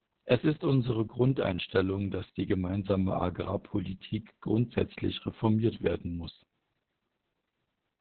Es ist unsere Grundeinstellung, dass die Gemeinsame Agrarpolitik grundsätzlich reformiert werden muss.